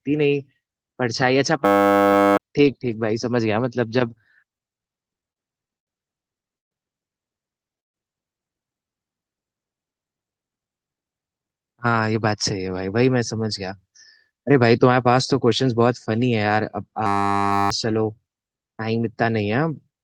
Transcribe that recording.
नहीं परछाई अच्छा ठीक ठीक भाई समझ गया मतलब जब हाँ ये बात सही है भाई भाई मैं समझ गया अरे भाई तुम्हारे पास तो क्वेश्चंस बहुत फनी है यार अब पास चलो टाइम इतना नहीं है